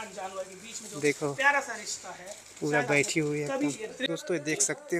से देखो पूरा बैठी हुई है दोस्तों ये देख सकते